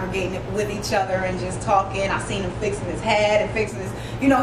congregating with each other and just talking. I seen him fixing his head and fixing his, you know,